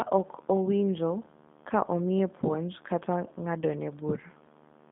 ok owinjo ka omiye puonj kata ng’adone bura.